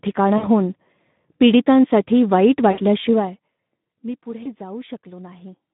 ठिकाणाहून पीडितांसाठी वाईट वाटल्याशिवाय मी पुढे जाऊ शकलो नाही.